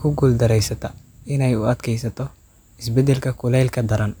ku guuldareysata inay u adkeysato isbeddelka kuleylka daran.